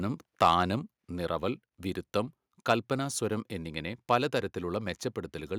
താനം, നിറവൽ, വിരുത്തം, കൽപ്പനാസ്വരം എന്നിങ്ങനെ പല തരത്തിലുള്ള മെച്ചപ്പെടുത്തലുകൾ